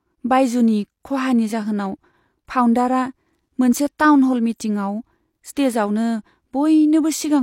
बायजुनि खहानि जाहोनाव फाउन्डारआ मोनसे टाउनह'ल मिटिंआव स्टेजआवनो बयनिबो सिगांआव